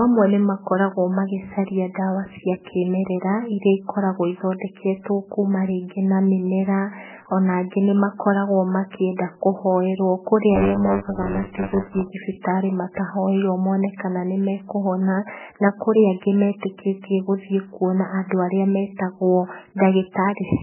amwe nĩmakoragwo magĩcaria ndawa cia kĩmerera, iria ikoragwo ithondeketwo kuma rĩngĩ na mĩmera, ona angĩ nĩmakoragwo makĩenda kũhoerwo, kũrĩ arĩa maũgaga matigũthiĩ thibitarĩ matahoeirwo mone kana nĩmakũhona, na kũrĩa angĩ metĩkĩtie gũthiĩ kuona andũ arĩa metagwo ndagĩtarĩ